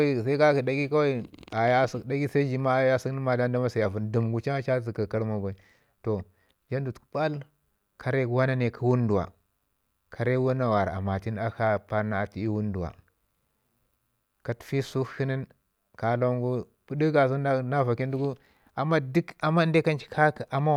se ka ki ɗagai kawai aye asək se ju ma ayi asək nin da masai avən, dəm cam a ci zəga karmau bai. Toh jandu tuku baal kare wana ne kə wunduwa kare wana mi amatau a ampani na atu ii wunduwa. Ka tufi sukshi nin ka lawan gu pədək ka sun nin na vəkin tuku ama duk kanan ka ki ama